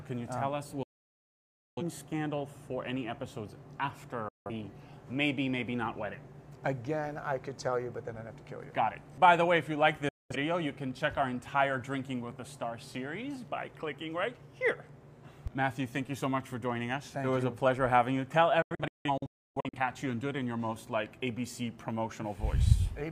can you uh, tell um, us will Scandal for any episodes after the maybe, maybe not wedding. Again, I could tell you, but then I'd have to kill you. Got it. By the way, if you like this video, you can check our entire Drinking with the Star series by clicking right here. Matthew, thank you so much for joining us. Thank it was you. a pleasure having you. Tell everybody at home where they can catch you and do it in your most like ABC promotional voice.